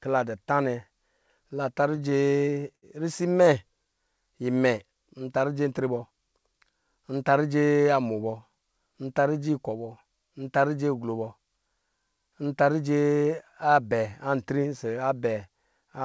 kɔ la dɔ tā nɛ risi mɛ, nta rije ntri bɔ nta rije amo bɔ nta rije ikɔ bɔ nta rije abɛ anti bɔ nta rije abɛ